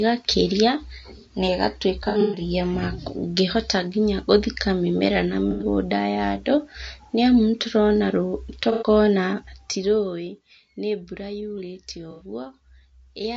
ĩgakĩria na ĩgatuĩka maria mangĩhota nginya gũthika nginya mĩmera na mĩgũnda ya andũ. Nĩ amũ nĩ turona rũĩ, ta okorwo o na ti rũĩ, nĩ mbura yurĩte ũguo, ya